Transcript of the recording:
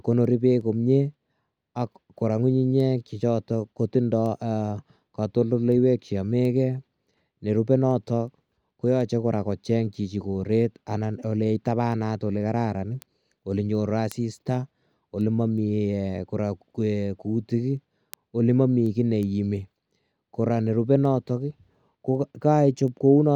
konorii beek komyei ak kora ngungunyeek kora. che chotoon kotindai katoltoleiweek che yamei gei nerubee notoon koyachei kocheeng chichi koreet anan ole itabanaat ole kararan ii ole nyoruu assista ii ,ole mamii kora kutiik ii ole mamii kiiy neimee kora nerupee ii notoon ii kaichaap ko